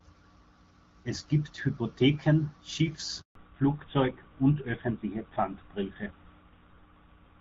Es gibt Hypotheken-, Schiffs-, Flugzeug- und Öffentliche Pfandbriefe.